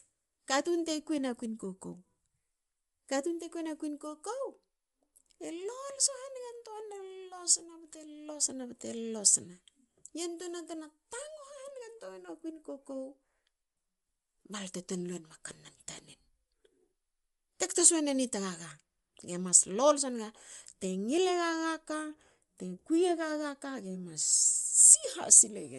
katun te kui na kuin kokou. Katun te kwi na kuin kokou e lolso hangentuana yantweina tena tangho hangantua wona kuin kokou bal lu te tun lu enum a kanan tanen. Te kto swonen i tagaga. ge mas lolso nga te ngilen gaga kate kuien gaga ka gemas siha sile